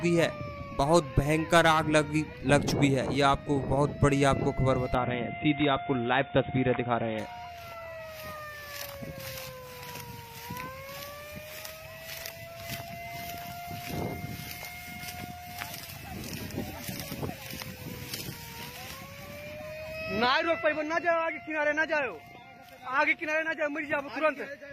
चुकी है बहुत भयंकर आग लगी लग चुकी है यह आपको बहुत बड़ी आपको खबर बता रहे हैं सीधी आपको लाइव तस्वीरें दिखा रहे हैं ना रोक पाइब ना जाओ आगे किनारे ना जाओ आगे किनारे ना जाओ मर जाओ तुरंत